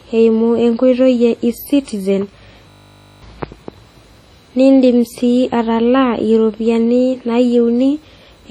eimu enkoitoi e eCitizen nindim sii atalaa iropiani nayieuni